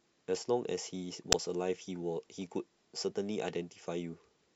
as long as he's was alive he would could certainly identify you